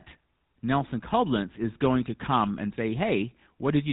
Nelson Coblentz is going to come and say, Hey, what did you